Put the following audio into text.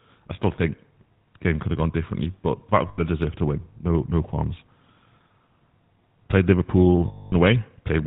I still think game could have gone differently, but that deserved to win. No, no qualms. Played Liverpool and away, played